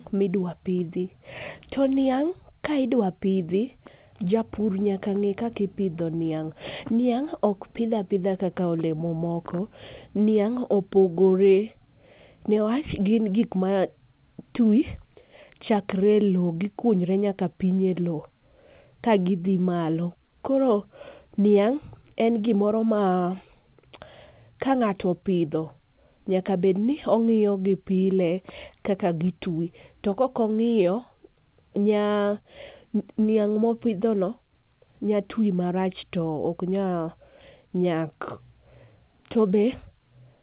ma idwa pidhi to niang' ka idwa pidhi japur nyaka ng'e kaka ipidho niang'. Niang ok oidh apoidga kaka olemo moko, niang opogore opogore ne wach gin gik ma ti chakre loo gi kunyre nyaka piny e loo ka gi dhi malo. Koro niang' en gi moro ma ka ng'ato opidho nyaka bed ni ong'iyo gi pile kaka gi ti. To kok ong'iyo niang' ma opidho no nya ti marach to ne ok nyal nyak. To be